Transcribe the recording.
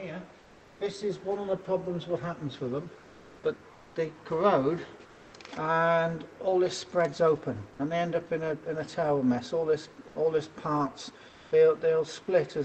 here this is one of the problems what happens with them but they corrode and all this spreads open and they end up in a, in a tower mess all this all this parts they'll, they'll split as